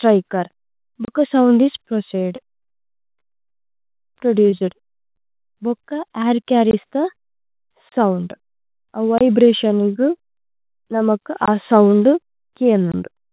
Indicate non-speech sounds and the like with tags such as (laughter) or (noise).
Striker ഭുക്ക sound is. (hesitation) Proceed ഭുക്ക air carries the sound. Vibration ഇഗു നമക് അ സോഉന്ദ് കേയന്ദു।